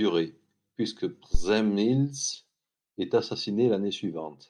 durée, puisque Przemysl est assassiné l'année suivante.